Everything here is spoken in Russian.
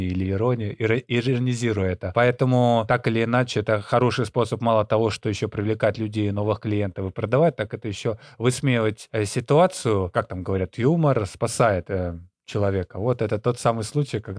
или иронии, иронизируя это. Поэтому, так или иначе, это хороший способ мало того, что еще привлекать людей, новых клиентов и продавать, так это еще высмеивать э, ситуацию, как там говорят, юмор спасает э, человека. Вот это тот самый случай, когда